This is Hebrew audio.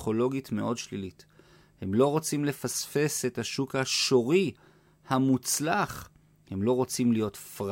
פסיכולוגית מאוד שלילית. הם לא רוצים לפספס את השוק השורי, המוצלח. הם לא רוצים להיות